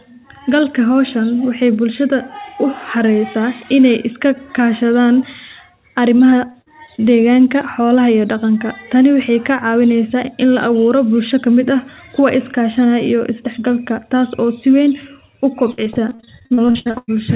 qadashada arimaha deganka iyo xolaha tas oo si weyn u kobcisa nolosha bulshaada.